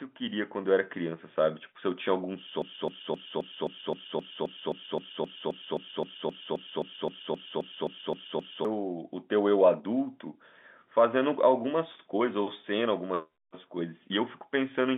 eu queria quando eu era criança, sabe? Tipo, se eu tinha algum sonho teu, o teu eu adulto fazendo algumas coisas ou sendo algumas coisas. E eu fico pensando em